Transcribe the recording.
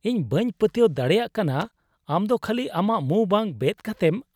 ᱤᱧ ᱵᱟᱹᱧ ᱯᱟᱹᱛᱭᱟᱹᱣ ᱫᱟᱲᱮᱭᱟᱜ ᱠᱟᱱᱟ ᱟᱢᱫᱚ ᱠᱷᱟᱹᱞᱤ ᱟᱢᱟᱜ ᱢᱩᱸ ᱵᱟᱝ ᱵᱮᱫ ᱠᱟᱛᱮᱢ